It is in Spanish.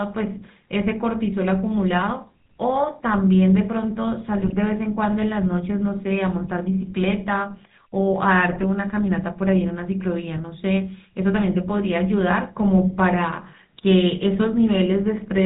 pues ese cortisol acumulado. O también de pronto salir de vez en cuando en las noches, no sé, a montar bicicleta o a darte una caminata por ahí en una ciclovía, no sé, eso también te podría ayudar como para que esos niveles de estrés